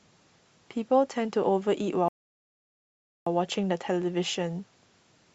people tend to over eat while watching the television